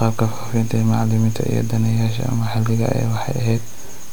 qaabka faafinta ee macalimiinta iyo daneeyayaasha maxalliga ah waxay ahayd